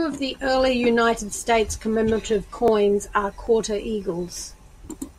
of the Early United States commemorative coins are Quarter eagles.